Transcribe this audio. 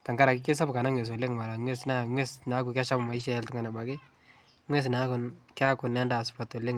tankarakee keisapuk anaa ngwez oleng' naa ngwez naaku kesham abaki maisha eltung'ani abaki ngwez naaku keaku nendaa supat